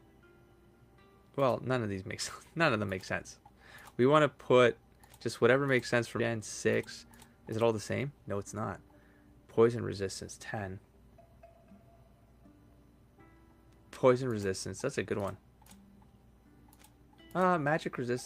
Well, none of these makes none of them make sense. We want to put just whatever makes sense from Gen 6. Is it all the same? No, it's not. Poison resistance 10. Poison resistance, that's a good one. Uh, magic resistance